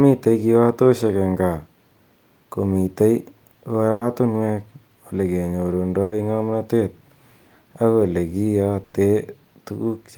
mitei kiwatoshek eng kaa komiteikoratunwek ole kenyurundoi ngamnete ak ole kiyate tukuk je